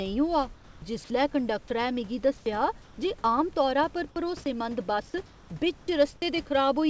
नेईं होआ जिसलै कंडक्टरै मिगी दस्सेआ जे आम तौरा पर भरोसेमंद बस्स बिच्च रस्ते दे खराब होई